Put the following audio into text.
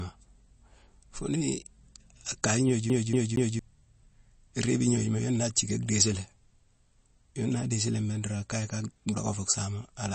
funii a kaye gnooju, iriibe ignoju yuna jické dhiisilé. yuna dhiisilé mbéghine dorong, a kaye a docka fu saama, a la